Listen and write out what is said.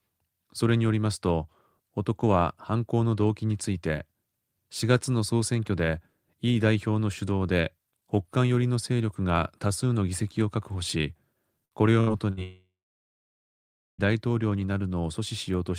それによりますと男は犯行の動機について4月の総選挙でイ代表の主導で北韓寄りの勢力が多数の議席を確保しこれをもとに大統領になるのを阻止しようとし